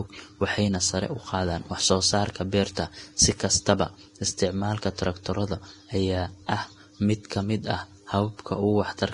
waxayna sare u qaadaan wax-soo-saarka beerta. Si kastaba, isticmaalka traktorada ayaa ah mid ka mid ah hababka ugu waxtarka